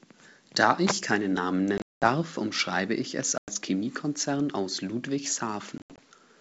Da ich keine Namen nennen darf, umschreibe ich es als Chemiekonzern aus Ludwigshafen.